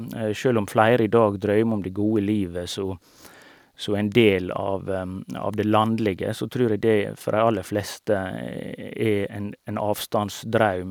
Sjøl om flere i dag drømmer om det gode livet som som en del av av det landlige, så tror jeg det for de aller fleste er en en avstandsdrøm.